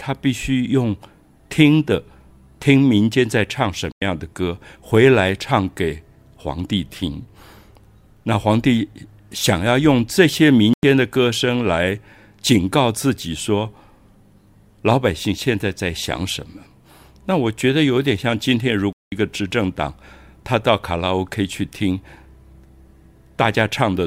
他必须用听的，听民间在唱什样的歌，回来唱给皇帝听。那皇帝想要用这些民间的歌声来警告自己说，老百姓现在在想什么？那我觉得有点像今天，如一个执政党，他到卡拉 OK 去听。大家唱的